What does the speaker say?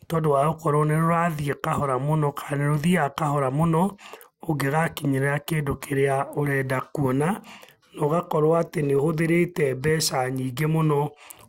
nĩtondũ wa gũkorwo nĩrũrathiĩ kahora mũno, kana nĩrũthiaga kahora mũno, ũngĩgakinyĩrĩra kĩndũ kĩrĩa ũrenda kuona, na ũgakorwo atĩ nĩũhũthĩrĩte mbeca nyingĩ mũno,